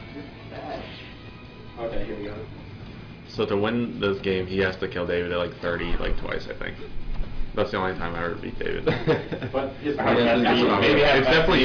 Okay, here we go. So to win this game, he has to kill David at like 30, like twice, I think. That's the only time I ever beat David. but his that's that's what I'm maybe saying. It's definitely